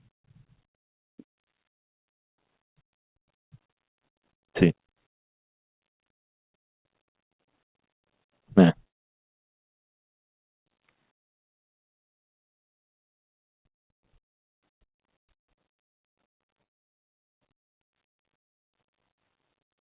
sì, eh,